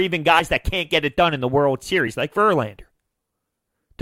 even guys that can't get it done in the World Series like Verlander.